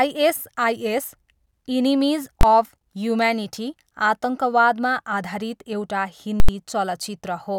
ISIS, enemies of humanity आतङ्कवादमा आधारित एउटा हिन्दी चलचित्र हो।